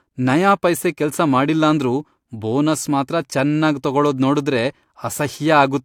ನಯಾಪೈಸೆ ಕೆಲ್ಸ ಮಾಡಿಲ್ಲಾಂದ್ರೂ ಬೋನಸ್ ಮಾತ್ರ ಚೆನ್ನಾಗ್ ತಗೊಳದ್ ನೋಡುದ್ರೆ ಅಸಹ್ಯ ಆಗುತ್ತೆ.